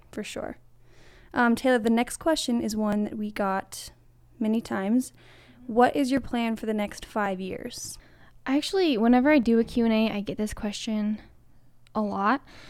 for sure. Um, Taylor, the next question is one that we got many times. What is your plan for the next five years? Actually, whenever I do a Q&A, I get this question a lot.